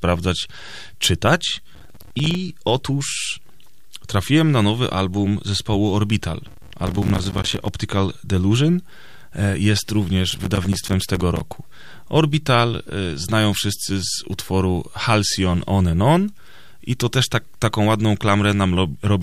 sprawdzać, czytać i otóż trafiłem na nowy album zespołu Orbital. Album nazywa się Optical Delusion, e, jest również wydawnictwem z tego roku. Orbital e, znają wszyscy z utworu Halcyon On and On i to też tak, taką ładną klamrę nam robi